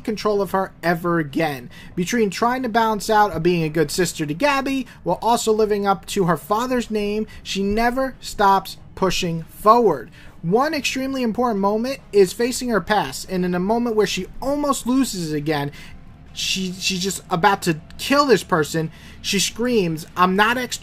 control of her ever again. Between trying to balance out of being a good sister to Gabby while also living up to her father's name, she never stops pushing forward. One extremely important moment is facing her past, and in a moment where she almost loses again, she she's just about to kill this person. She screams, "I'm not